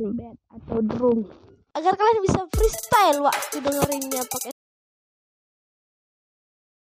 bed atau drum agar kalian bisa freestyle waktu dengerinnya pakai